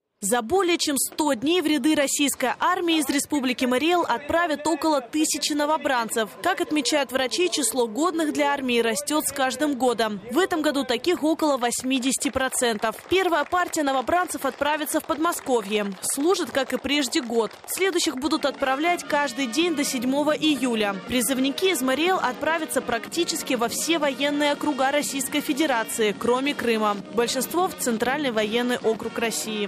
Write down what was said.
За более чем 100 дней в ряды российской армии из республики Мариэл отправят около тысячи новобранцев. Как отмечают врачи, число годных для армии растет с каждым годом. В этом году таких около 80%. Первая партия новобранцев отправится в Подмосковье. Служит, как и прежде, год. Следующих будут отправлять каждый день до 7 июля. Призывники из Мариэл отправятся практически во все военные округа Российской Федерации, кроме Крыма. Большинство в Центральный военный округ России.